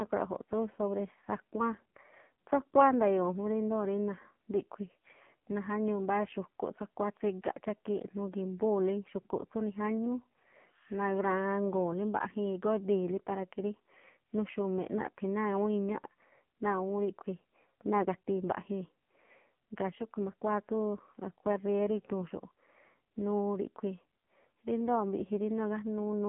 nakhruaꞌjo rí tsú sobre akuáán, tsú a̱khuáán nda̱yo̱o̱ jun ríndo̱o rí ríꞌkhui̱. najáñuu mbá xu̱ꞌkúꞌ tsú akhuáán tsígaꞌ chágii̱nꞌ nugi̱mbúu̱nlí xu̱kú tsú nijáñúú nagrango̱o̱nlí. mbaꞌnii igódii̱n para que rí mbaꞌjii̱n igódi̱i̱nlí rí nuxu̱mi̱ꞌ naꞌphi̱ náa̱ awúún i̱ñaꞌnáa̱ awúún ríꞌkhui̱ ná̱a awúún gatii̱n baꞌjiin. Ŋgaa̱ xúꞌkhu̱ má akuáán tsú akhuáán ríérú ithuu̱n xúꞌ, nuu ríꞌkhu̱ ríndoo̱ mbiꞌji rí nagájnúú